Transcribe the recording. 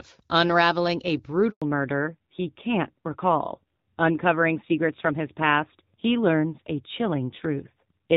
unraveling a brutal murder he can't recall. Uncovering secrets from his past, he learns a chilling truth.